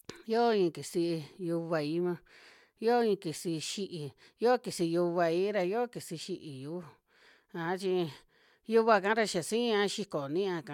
yio iin kisiyu yuvaim, yio iin kisi xi'í, yoo kisi yuvai ra yio kisi xi'íyu, aja chi yuva'ka ra xa siia xiko niiaka